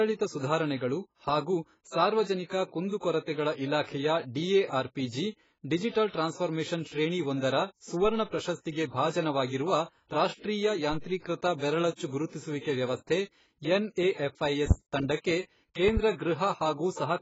ಆಡಳಿತ ಸುಧಾರಣೆಗಳು ಹಾಗೂ ಸಾರ್ವಜನಿಕ ಕುಂದುಕೊರತೆಗಳ ಇಲಾಖೆಯ ಡಿಎಆರ್ಪಿಜಿ, ಡಿಜಿಟಲ್ ಟ್ರಾನ್ಸ್ಫರ್ಮೇಶನ್ ಶ್ರೇಣಿ ಒಂದರ ಸುವರ್ಣ ಪ್ರಶಸ್ತಿಗೆ ಭಾಜನವಾಗಿರುವ ರಾಷ್ಟ್ರೀಯ ಯಾಂತ್ರೀಕೃತ ಬೆರಳಚ್ಚು ಗುರುತಿಸುವಿಕೆ ವ್ಯವಸ್ಥೆ ಎನ್ಎಏಫ್ಐಎಸ್ ತಂಡಕ್ಕೆ ಕೇಂದ್ರ ಗೃಹ ಹಾಗೂ ಸಹಕಾರ